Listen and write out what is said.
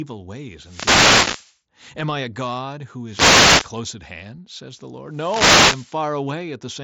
evil ways and deeds. Am I a God who is only close at hand, says the Lord? No, I am far away at the same